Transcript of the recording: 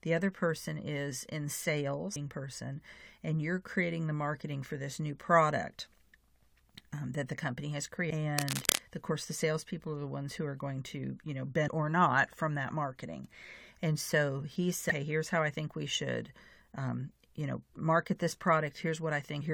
the other person is in sales marketing person and you're creating the marketing for this new product um, that the company has created and of course the salespeople are the ones who are going to you know benefit or not from that marketing and so he said okay here's how i think we should um, you know market this product here's what i think